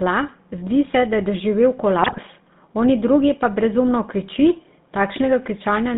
tla, zdi se, da je doživel kolaps, oni drugi pa brezumno kriči, takšnega kričanja